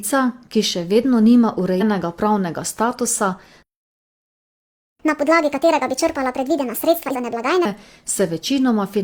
ki še vedno nima urejenega pravnega statusa, na podlagi katerega bi črpala predvidena sredstva zdravstvene blagajne, se večinoma